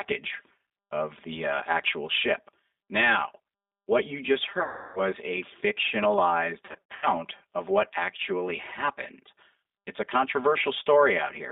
wreckage of the uh, actual ship. Now, what you just heard was a fictionalized account of what actually happened. It's a controversial story out here